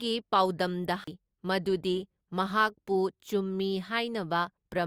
ꯄꯥꯎꯗꯝꯗ ꯃꯗꯨꯗꯤ ꯃꯍꯥꯛꯄꯨ ꯆꯨꯝꯃꯤ ꯍꯥꯢꯅꯕ